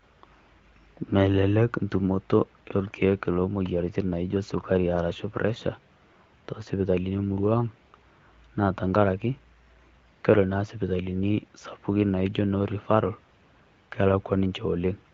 Melelek ntumoto olkiek loo moyiarritin naijo sukari arashu presha too sipitalini murrua ang'. Naa tang'araki kore naa sipitalini sapukin naijo noo rifaral keakwa ninchee oleng.